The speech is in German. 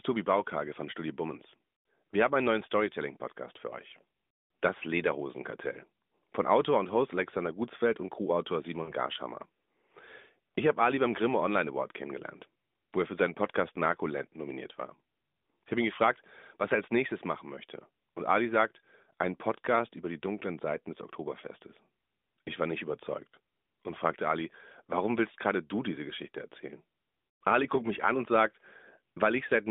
Tobi Baukage von Studio Bummens. Wir haben einen neuen Storytelling-Podcast für euch. Das Lederhosenkartell. Von Autor und Host Alexander Gutsfeld und Co-Autor Simon Garschammer. Ich habe Ali beim Grimme Online Award kennengelernt, wo er für seinen Podcast Narcoland nominiert war. Ich habe ihn gefragt, was er als nächstes machen möchte. Und Ali sagt, einen Podcast über die dunklen Seiten des Oktoberfestes. Ich war nicht überzeugt und fragte Ali, warum willst gerade du diese Geschichte erzählen? Ali guckt mich an und sagt, weil ich seit